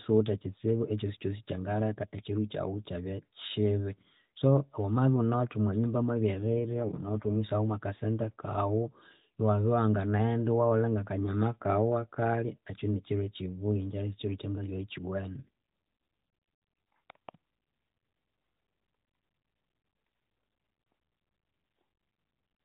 isiwuwithe ekyitsibu kyosi kyangaleka ekyiru kyawu kyabyakyibi so wamabya iwunawithe omwanyumba mwebyerirya wunawithe omwisahu mwakasente kawu iwabya wanginaghenda iwawulha ngakanyama kawu iwakalya ekyu nikyiru kyibuya ingye kyiru kyangayowa kyiwene